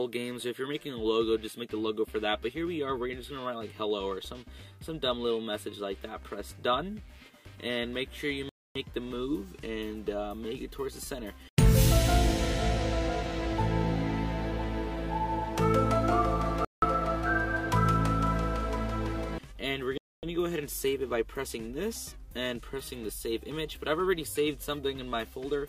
games, if you're making a logo, just make the logo for that, but here we are, we're just gonna write like hello or some, some dumb little message like that, press done, and make sure you make the move and uh, make it towards the center. and we're gonna go ahead and save it by pressing this and pressing the save image but I've already saved something in my folder